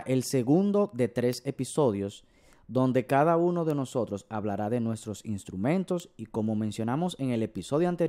el segundo de tres episodios donde cada uno de nosotros hablará de nuestros instrumentos y como mencionamos en el episodio